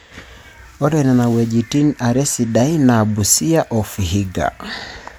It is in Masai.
Ore Nena wuejitin are sidan naa Busia o Vihiga.